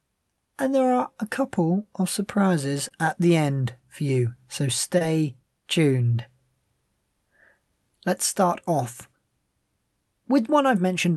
and there are a couple of surprises at the end for you, so stay tuned. Let's start off with one I've mentioned